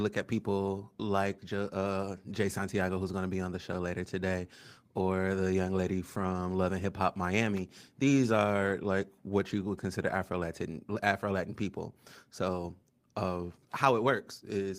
look at people like uh, J Santiago, who's going to be on the show later today, or the young lady from Love and Hip Hop Miami. These are like what you would consider Afro Latin Afro Latin people. So, uh, how it works is